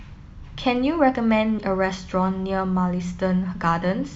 can you recommend a restaurant near Mugliston Gardens